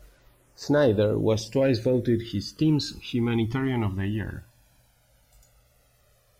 Snyder was twice voted his team's Humanitarian of the Year.